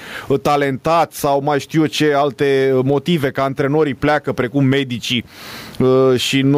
talentați sau mai știu ce alte motive, că antrenorii pleacă precum medicii și nu